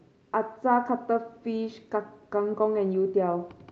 acar cuttlefish kang Kang Kong and youtiao